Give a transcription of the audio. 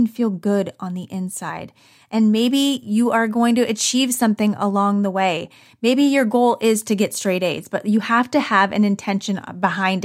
feel good on the inside. And maybe you are going to achieve something along the way. Maybe your goal is to get straight A's, but you have to have an intention behind